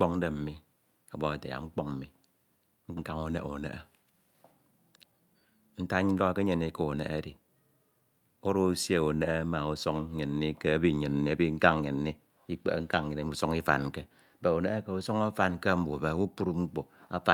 mkpọñde mmi, ọkpọdọhọde ete yak mkpọñ mi, mkpimma nkañ unehe unehe, ntak ndọhọde ke nyem ndika unehe edi, uda usie unehe ma usuñ nnyin mi ke ebi nkañ nnyin mi ikpehe nkañ nnyin emi usuñ ifanke Bedunehe oko usuñ afan, mbubehe ke kpukpru mkpo